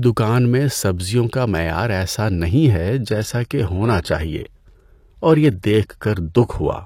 دکان میں سبزیوں کا معیار ایسا نہیں ہے جیسا کہ ہونا چاہیے اور یہ دیکھ کر دکھ ہوا۔